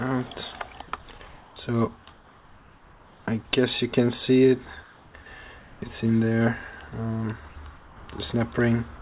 out. So I guess you can see it. It's in there. Um, the snap ring.